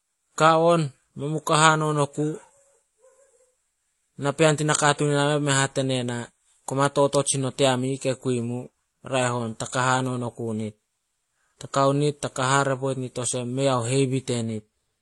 Ka on, me mu ka hanon oku. Napean tin nakatuun i ih nameh beme hate nema. "Koma totot sin o team i ih kei kui mu. Raeh on ta ka hanon oku nit. Ta kao nit ta ka hare poit nit olsem mei ao hevi tenit,